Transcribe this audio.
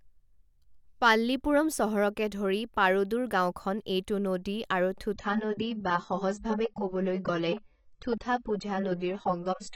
পাল্লীপুৰম চহৰকে ধৰি পাৰুদুৰ গাঁওখন এইটো নদী আৰু থুঠা নদী বা সহজভাৱে ক'বলৈ গ'লে থুথাপুঝা নদীৰ সংগমস্থলীৰ